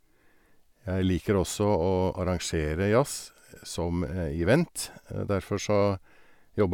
Jeg liker også å arrangere jazz, som event, derfor så jobba